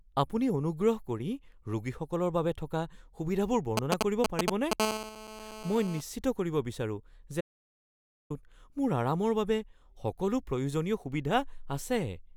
আপুনি অনুগ্ৰহ কৰি ৰোগীসকলৰ বাবে থকা সুবিধাবোৰ বৰ্ণনা কৰিব পাৰিবনে? মই নিশ্চিত কৰিব বিচাৰো যে কেন্দ্ৰটোত মোৰ আৰামৰ বাবে সকলো প্ৰয়োজনীয় সুবিধা আছে।